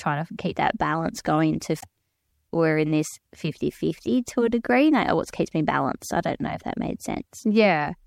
try to keep that balance going to we're in this 50 50 to a degree. And like, oh, what keeps me balanced? I don't know if that made sense. Yeah.